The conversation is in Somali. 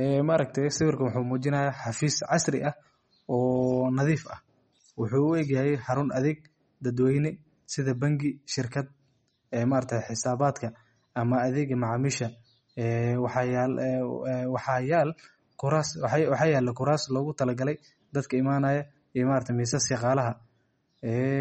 Ee maaragte sawirkan wxu mujinaya xafis ccasri ah oo nadif ah wxu u egyahay xarun adeg dad dadwene sida bangi, shirkad ee maaragtaye xisabadka ama adega macamisha ee wxa yal kuras logu talagale dadka imanaya iyo maaragte misas shaqalaha eeh,